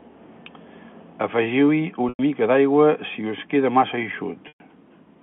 Afegiu-hi una mica d'aigua si us queda massa eixut.